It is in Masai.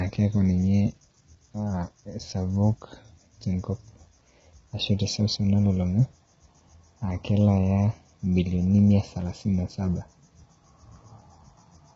Naa keeku ninye esapuk tenkop ashu teseuseu nalulung'a, ah kelo aya imilioni mia salasini na saba.